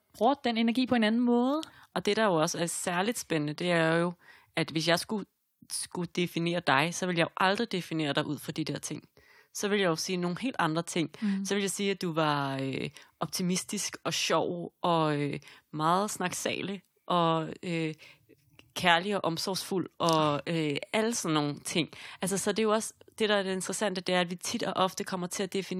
bruger den energi på en anden måde. Og det, der jo også er særligt spændende, det er jo, at hvis jeg skulle skulle definere dig, så vil jeg jo aldrig definere dig ud for de der ting. Så vil jeg jo sige nogle helt andre ting. Mm. Så vil jeg sige, at du var øh, optimistisk og sjov og øh, meget snaksalig og øh, kærlig og omsorgsfuld og øh, alle sådan nogle ting. Altså, så det er jo også det, der er det interessante, det er, at vi tit og ofte kommer til at definere